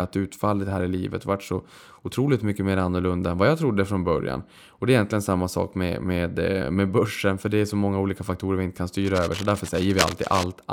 att utfallet här i livet vart så otroligt mycket mer annorlunda än vad jag trodde från början. Och det är egentligen samma sak med, med, eh, med börsen, för det är så många olika faktorer vi inte kan styra över. Så därför säger vi alltid allt